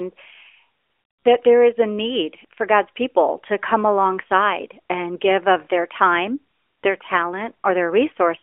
that there is a need for God's people to come alongside and give of their time, their talent, or their resources.